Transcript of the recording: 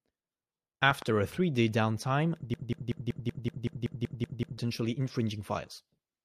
After a three-day downtime, the potentially infringing files.